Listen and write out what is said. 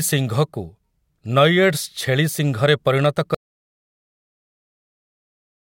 ଶିଙ୍ଘକୁ Naiads ଛେଳି ଶିଙ୍ଘରେ ପରିଣତ ।